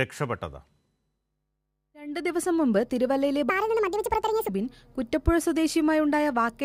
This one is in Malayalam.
രക്ഷപ്പെട്ടത് രണ്ട് ദിവസം മുമ്പ് തിരുവല്ലയിലെ ബാറിൽ നിന്ന് മദ്യപിച്ച് പുറത്തിറങ്ങിയ സുബിൻ കുറ്റപ്പുഴ സ്വദേശിയുമായി ഉണ്ടായ